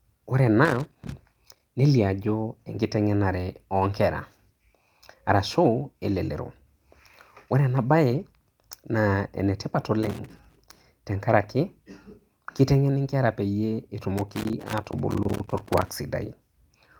Ore ena nelio ajo enkitengenare onkera , ore enabae naa enetipat oleng tenkaraki kitengeni nkera petumoki atubulu torkwak sidai